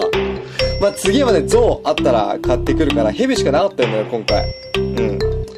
まあ次はねゾウあったら買ってくるから蛇しかなかったんだよ今回うん